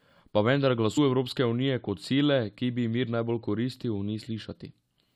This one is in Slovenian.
Pa vendar glasu Evropske unije kot sile, ki bi ji mir najbolj koristil, ni slišati.